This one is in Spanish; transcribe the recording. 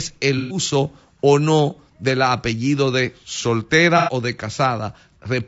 el uso o no del apellido de soltera o de casada